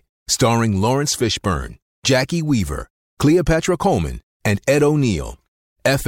Starring Laurence Fishburne, Jacki Weaver, Cleopatra Coleman, and Ed O'Neill.